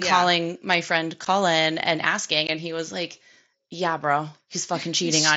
yeah. calling my friend Colin and asking and he was like yeah bro he's fucking cheating on